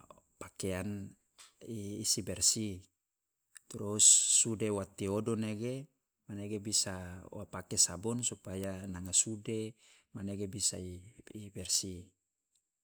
pakian bisa i si bersih, trus sude wa tiodo nege bisa wa pake sabun supaya nanga sude manege bisa i bersih.